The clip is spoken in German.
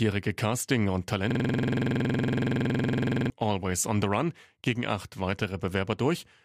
Casting- und Talentshow-Gewinner Always on the Run gegen acht weitere Bewerber durch